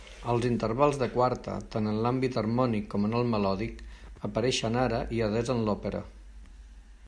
Els intervals de quarta —tant en l'àmbit harmònic com en el melòdic— apareixen ara i adés en l'òpera.